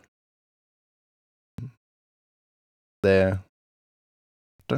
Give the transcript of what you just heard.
det